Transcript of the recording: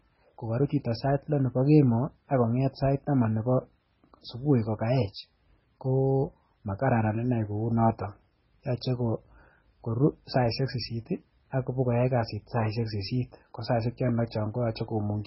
kokoru chito sait lo nebo kemoo ak konget sait taman nebo subui kokoech ko makararan inei kounoto yoche koru saishek sisit ii ak bakoyai kasit saishek sisit, kosaishek chon alak koyoche komungchi